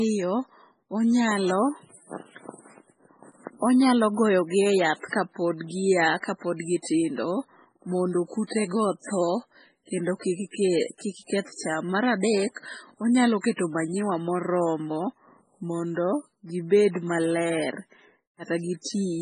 ariyo, onyalo goyogi e yath kapod giya kapod gitindo mondo kutego otho, kendo kik keth cham. Mar adek, onyalo keto manyiwa moromo mondo gibed maler kata giti